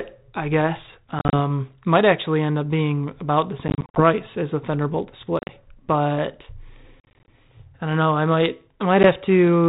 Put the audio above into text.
I guess. Um, might actually end up being about the same price as a Thunderbolt display, but I don't know. I might I might have to